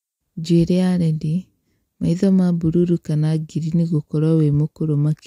Njuĩrĩ ya redi, maitho ma bururu kana ngirini gũkorwo wĩ mũkũrũ